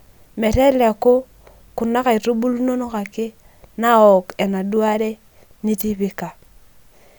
meteleku kuna kaitubulu inonok ake naok enaduo are nitipika.